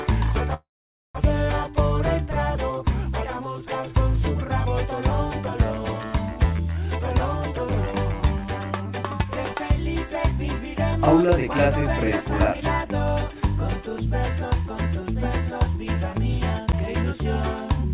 Aula de clases preescolar.